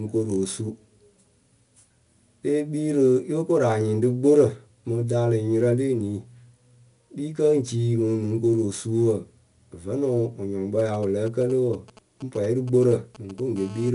koru osuu Lée kpii rɨ, yóo koru anyɩŋ rɨ gborǝ mɨ daalɨnyɩŋrǝ le enii, kpiikǝ ŋ cii ŋwʊ ŋ nɨŋ koru osuu wǝ Vǝ́nɨ wɨnyɔŋkpǝ wɩ ya wɨ lǝ́ǝ kǝlɨ wǝ, ŋ pwɛyɩ rɨ gborǝ mɨ ŋ ko ŋ ke kpii